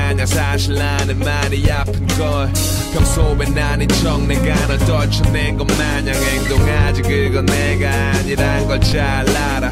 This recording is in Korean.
아냐 니 사실 나는 많이 아픈 걸평소에 나는 척 내가 널 떨쳐낸 것 마냥 행동하지 그건 내가 아니란 걸 잘 알아